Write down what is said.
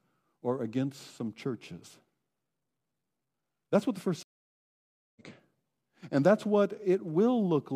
or against some churches. That's what the first like. And that's what it will look